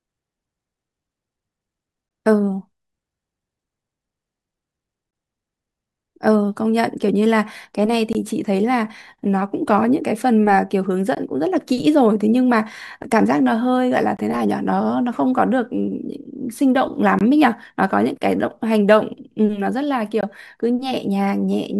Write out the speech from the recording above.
ừ Ừ, công nhận kiểu như là cái này thì chị thấy là nó cũng có những cái phần mà kiểu hướng dẫn cũng rất là kỹ rồi thế nhưng mà cảm giác nó hơi gọi là thế nào nhở nó nó không có được ừ, sinh động lắm ấy nhở nó có những cái động hành động ừ, nó rất là kiểu cứ nhẹ nhàng nhẹ